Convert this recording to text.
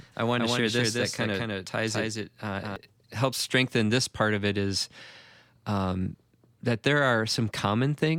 I wanted to share this that kind of ties it, uh, helps strengthen this part of it is um, that there are some common things